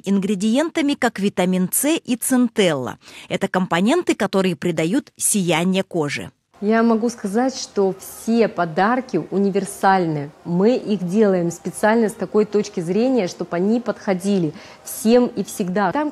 ингредиентами, как витамин С и центелла. Это компоненты, которые придают сияние коже. Я могу сказать, что все подарки универсальны. Мы их делаем специально с такой точки зрения, чтобы они подходили всем и всегда. Там,